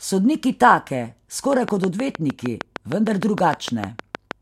Sodniki take, skoraj kot odvetniki, vendar drugačne.